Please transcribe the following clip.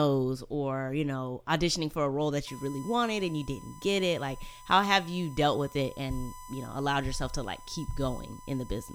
no's or, you know, auditioning for a role that you really wanted and you didn't get it? Like, how have you dealt with it and, you know, allowed yourself to like keep going in the